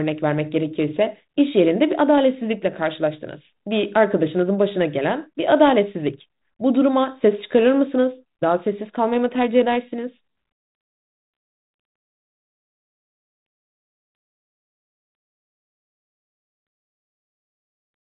örnek vermek gerekirse iş yerinde bir adaletsizlikle karşılaştınız. Bir arkadaşınızın başına gelen bir adaletsizlik. Bu duruma ses çıkarır mısınız? Daha sessiz kalmayı mı tercih edersiniz?